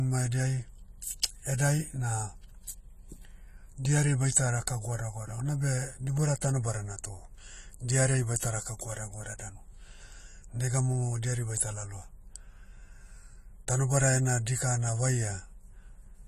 ediai- edai na, diari baita raka goada goada una beh, dibura tanobadana toh, diariai baita raka goada goada danu. Nega momo diari baita laloa. Tanobada ena dika na vaia,